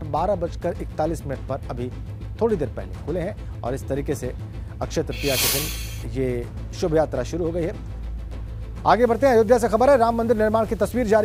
बारह बजकर इकतालीस मिनट पर अभी थोड़ी देर पहले खुले हैं और इस तरीके से अक्षय तृतीया के दिन ये शुभ यात्रा शुरू हो गई है आगे बढ़ते हैं अयोध्या से खबर है राम मंदिर निर्माण की तस्वीर जारी